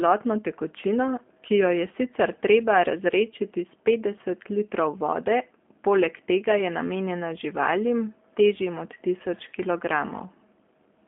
celotno tekočino, ki jo je sicer treba razredčiti s petdeset litrov vode, poleg tega je namenjena živalim, težjim od tisoč kilogramov.